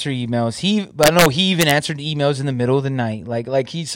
emails. He, but no, he even answered emails in the middle of the night. Like, like he's